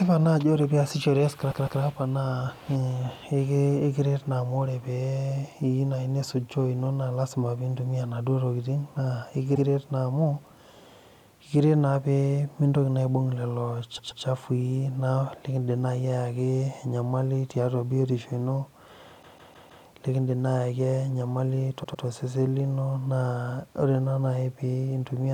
taa ajo ore peiyasishore scraper naa eriret naa pee iyie naaji nisuj choo ino naa lazima peintumkya inaduo tokitin naa ekiret naa amu mintoki naa aibung lelo chafui naa lindiim naaji ayaki enyamali tiatua biotisho ino likindiim naaji aayaki enyamali tosesen naa ore naaji peintumia